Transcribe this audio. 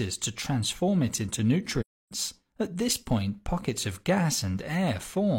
to transform it into nutrients. At this point, pockets of gas and air form.